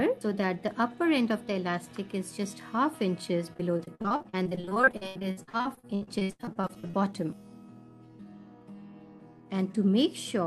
so that the upper end of the elastic is just half inches below the top and the lower end is half inches above the bottom and to make sure